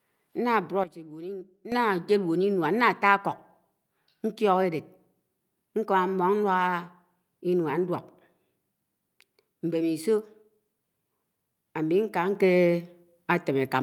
ná ãta ãko̱k, ñcho éled, nkãmã m̃mo̱n ñluaha iñua inu̱a ñduo̱k m̃bemiso̱ ámi ñka ñketém